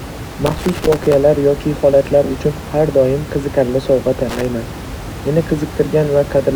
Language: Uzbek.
Maxsus voqealar yoki holatlar uchun har doim qiziqarli sovg'a tanlayman. Meni qiziqtirgan va qadrli